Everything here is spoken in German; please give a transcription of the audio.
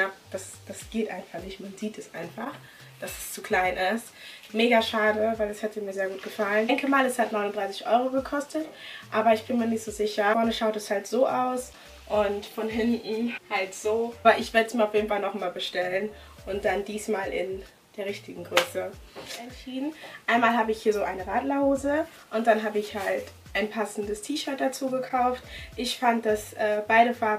Das, das geht einfach nicht, man sieht es einfach, dass es zu klein ist. Mega schade, weil es hätte mir sehr gut gefallen. Ich denke mal, es hat 39 Euro gekostet, aber ich bin mir nicht so sicher. Vorne schaut es halt so aus und von hinten halt so. Aber ich werde es mir auf jeden Fall nochmal bestellen und dann diesmal in der richtigen Größe entschieden. Einmal habe ich hier so eine Radlerhose und dann habe ich halt ein passendes T-Shirt dazu gekauft. Ich fand, dass äh, beide Farben